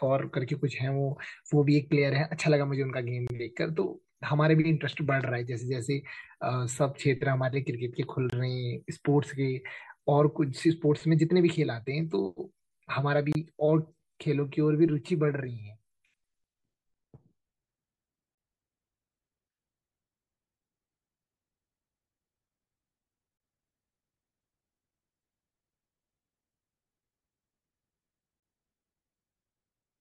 कौर करके कुछ है वो वो भी एक प्लेयर है अच्छा लगा मुझे उनका गेम देखकर तो हमारे भी इंटरेस्ट बढ़ रहा है जैसे जैसे अ, सब क्षेत्र हमारे क्रिकेट के खुल रहे हैं स्पोर्ट्स के और कुछ स्पोर्ट्स में जितने भी खेल आते हैं तो हमारा भी और खेलों की ओर भी रुचि बढ़ रही है